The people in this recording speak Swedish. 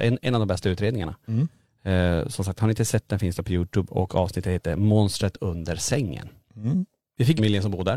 en, en av de bästa utredningarna. Mm. Uh, som sagt, har ni inte sett den finns den på Youtube och avsnittet heter Monstret under sängen. Mm. Vi fick familjen som bor där.